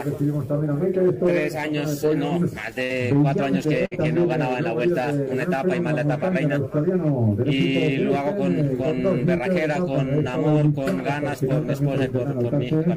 tres años, no, más de cuatro años que, no ganaba en la vuelta una etapa y más la etapa reina y lo hago con, con berraquera, con amor, con ganas, por mi esposa y por, por mí